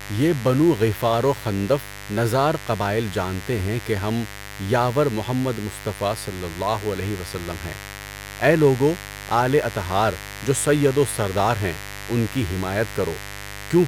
یہ بنو غِفَار و خندف نزار قبائل جانتے ہیں کہ ہم یاور محمد مصطفٰیؐ ہیں۔ اے لوگو آل اطہار جو سید و سردار ہیں ان کی حمایت کرو کیونکہ